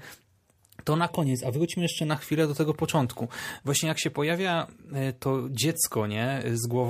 to na koniec, a wróćmy jeszcze na chwilę do tego początku. Właśnie jak się pojawia e, to dziecko, nie, z głową